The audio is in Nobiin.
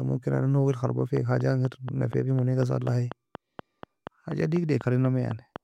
mumkina irin nougil kharbafi haja ingir nefieya femoni ka salahae, haje digideka alenami yan.